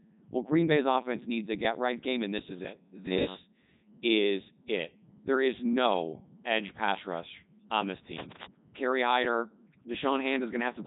Well, Green Bay's offense needs a get right game, and this is it. This is it. There is no edge pass rush on this team. Kerry Hyder, Da'Shawn Hand is going to have to